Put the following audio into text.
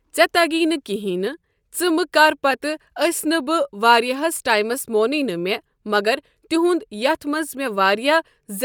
ژےٚ تگی نہٕ کینٛہہ ژٕ مہٕ کر پتہٕ أسۍ نہٕ بہٕ واریاہس ٹایمس مونُے نہٕ مےٚ مگر تیُہُنٛد یتھ منٛز مےٚ واریاہ